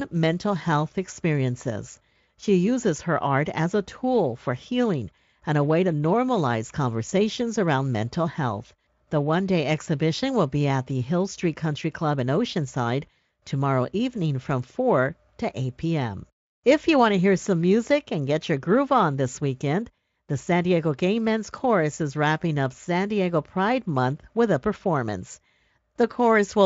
mental health experiences. She uses her art as a tool for healing and a way to normalize conversations around mental health. The one day exhibition will be at the Hill Street Country Club in Oceanside tomorrow evening from 4 to 8 p.m. If you want to hear some music and get your groove on this weekend, the San Diego Gay Men's Chorus is wrapping up San Diego Pride Month with a performance. The chorus will